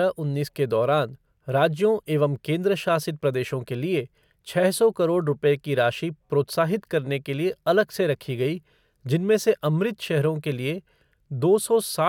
उन्नीस के दौरान, राज्यों एंव केन्द्रशासित प्रदेशओं के लिए छः सौ करोड़ रुपए की राशि प्रोत्साहित करने के लिए अलग से रखा गया जिनमें से अमृत शहरों के लिए दो सौ साठ